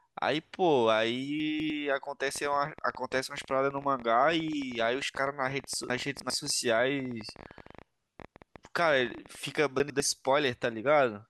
Aí, pô, aí acontece uma, acontece umas paradas no mangá e aí os caras na rede, so- nas redes sociais, cara, ele fica dando spoiler, tá ligado?